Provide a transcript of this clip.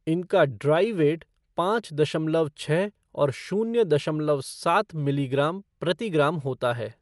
इनका dry weight पाँच दशमलव छः औैर शून्य दशमलव सात मिलीग्राम प्रति ग्राम होता है।